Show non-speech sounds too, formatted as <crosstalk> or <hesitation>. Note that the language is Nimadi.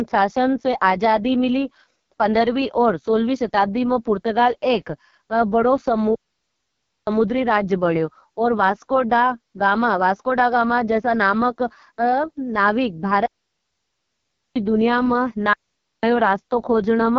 से आजादी मिली। पन्द्रहवी और सौलहवी शताब्दी में पुर्तगाल एक बड़ो समुद्री राज बनियो और वासकोडागामा <hesitation> वासकोडागामा जैसा नामक नाविक भारत दुनिया में नाम, नयो रास्तो खोजन